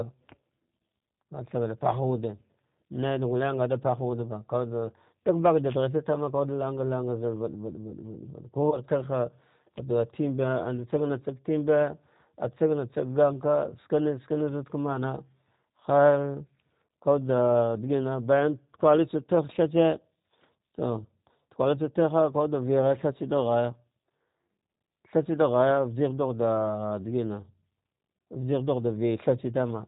ka thigh ɗa paha wuɗe naina gulle nga paha wuɗeva kawuvu ɗakvaha ɗaɗaghe thigh kawuɗe langa larga zo lvaavan vaavab kuwer tarha ah atimbe naima tsag tinbe ah tsagbba tsag ganka, shivma svan zudivamama har kuwuɗ ɗhgina baya tajwakitsa to takualitsawude kawuɗe viaghar tha gbtse ɗan inghaya tha ghtse ɗa ghaya, vijir ɗughu ɗa ɗagina vijir ɗugh ɗa vighatse tama.